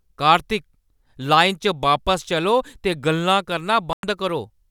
कार्तिक! लाइना च बापस चलो ते गल्लां करना बंद करो।